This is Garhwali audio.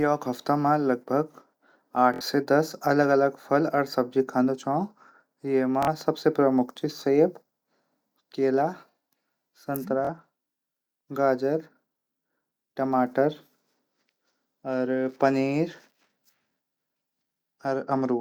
एक हप्ता मा लगभग आठ से दस फल और सब्जी खादू छौ एमा सबसे प्रमुख च सेव केला संतरा गाजर टमाटर पनीर अर अमरूद।